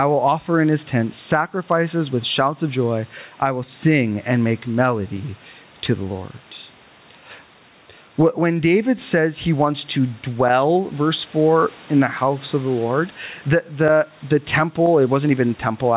will offer in his tent sacrifices with shouts of joy. I will sing and make melody to the Lord. When David says he wants to dwell, verse 4, in the house of the Lord, the, the, the temple, it wasn't even temple